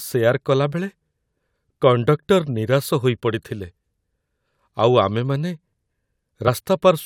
share କଲାବେଳେ conductor ନିରାଶ ହୋଇ ପଡ଼ିଥିଲେ, ଆଉ ଆମେମାନେ ରାସ୍ତା